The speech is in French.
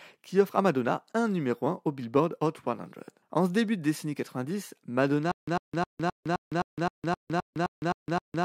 qui offre à Madonna un numéro 1 au Billboard Hot 100. En ce début de décennie 90, Madonna